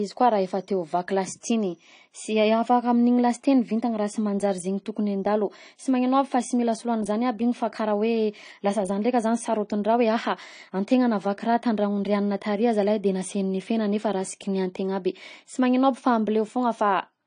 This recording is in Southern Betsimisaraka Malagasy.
izy koa raha efa te ho vaky lasitigny sy hay afaka amin'igny lasitigny vintagny raha sy manjary zegny tokony handalo, sy magnino avy fa sy mila soloagny zany aby igny fa karaha hoe lasa zah ndraika zany saron-tindraha hoe aha an-tegna nahavaky raha tan-dragnodry ianona tary ah zalahy de nasainy nifaina nefa raha sy kinihantegna aby, sy magnino aby fa ambilay foagna fa